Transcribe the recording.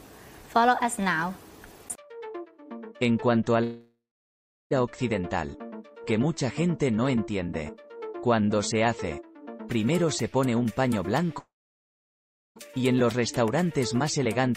Follow us now. En cuanto a occidental, que mucha gente no entiende. Cuando se hace, primero se pone un paño blanco y en los restaurantes más elegantes